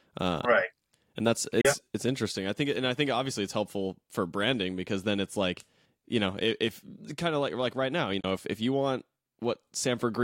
Right. And that's it's yeah. it's interesting. I think and I think obviously it's helpful for branding because then it's like you know if, if kind of like like right now you know if if you want what Sanford